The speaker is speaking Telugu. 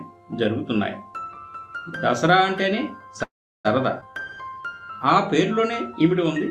జరుగుతున్నాయి దసరా అంటేనే సరదా ఆ పేరులోనే ఇమిడి ఉంది